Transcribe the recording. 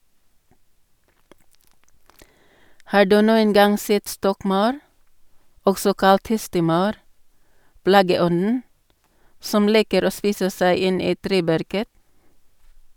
Har du noen gang sett stokkmaur, også kalt hestemaur, plageånden som liker å spise seg inn i treverket?